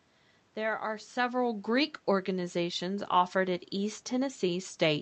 There are several Greek organizations offered at East Tennessee State